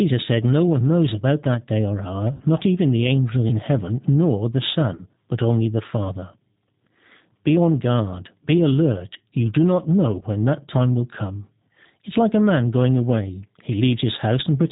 Jesus said, No one knows about that day or hour, not even the angels in heaven, nor the Son, but only the Father. Be on guard, be alert, you do not know when that time will come. It's like a man going away. He leaves his house and puts